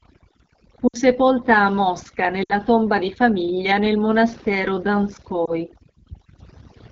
Fu sepolta a Mosca, nella tomba di famiglia nel monastero Donskoj.